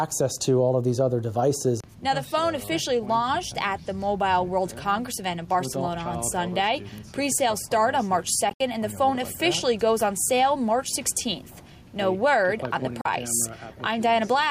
access to all of these other devices. Now, the phone officially launched at the Mobile World Congress event in Barcelona on Sunday. Pre-sales start on March 2nd, and the phone officially goes on sale March 16th. No word on the price. I'm Diana Blass.